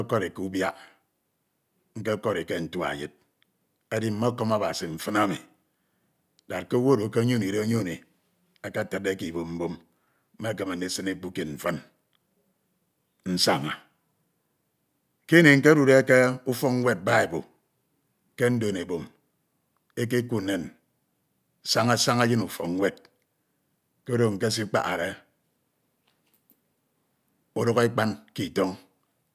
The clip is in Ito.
nkekori ubiak, nkekori ke ntua eyed. Ede mmekom Abasi mfin ami da ke owu oro ekenyoñide nyoñi eketidde ke ibum bum, mekeme ndisine ikpukid mfin nsaña. Ke ini nkedude ke ufok nwed bible ke ndon ebom eke kuud nin saña saña eyin ufok nwed koro nkes ikpahade uruk ekpan ke itọñ.